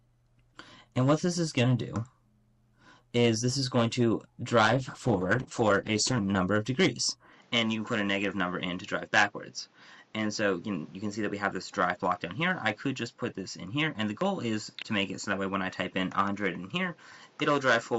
And what this is going to do is this is going to drive forward for a certain number of degrees and you put a negative number in to drive backwards. And so you can, you can see that we have this drive block down here. I could just put this in here, and the goal is to make it so that way when I type in 100 in here, it'll drive forward